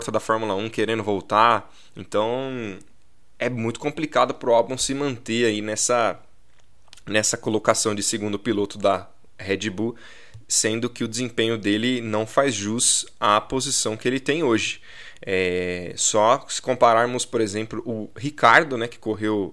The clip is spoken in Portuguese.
da Fórmula 1 querendo voltar. Então é muito complicado para o álbum se manter aí nessa, nessa colocação de segundo piloto da Red Bull, sendo que o desempenho dele não faz jus à posição que ele tem hoje. É, só se compararmos, por exemplo, o Ricardo, né, que correu